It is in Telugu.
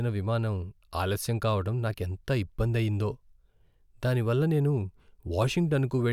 విమానం ఆలస్యం కావడం నాకెంత ఇబ్బంది అయ్యిందో, దానివల్ల నేను వాషింగ్టన్కు